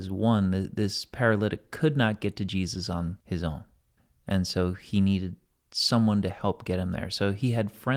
one, the, this paralytic could not get to Jesus on his own. And so he needed someone to help get him there. So he had